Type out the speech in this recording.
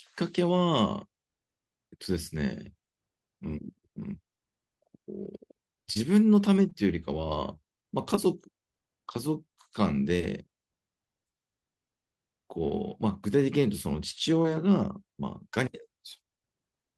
っかけは、えっとですね、うん、うんこう自分のためっていうよりかは、まあ、家族、家族間で、こう、まあ、具体的に言うと、その父親が、まあ、ガニなった